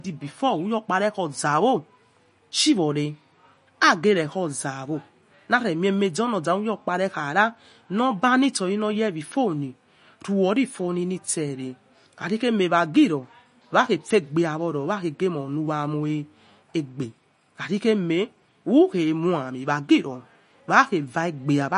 ayi before iyokin re kha orzawo chiwo re khagere khair oz awo, na re hyemeze olozawo luwo kpa re re humber sori nokpa yewin phone ruowore khaai enie wa gi yo wighe figbiy waghe mo' emy more tegbe, tehacikheme ughe khya'amin wa gifo waghe vaigbia